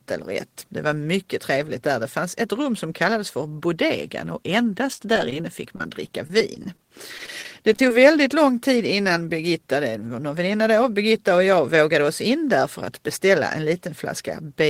eller ett. Det var mycket trevligt där. Det fanns ett rum som kallades för Bodegan och endast där inne fick man dricka vin. Det tog väldigt lång tid innan Birgitta, någon väninna då, Birgitta och jag vågade oss in där för att beställa en liten flaska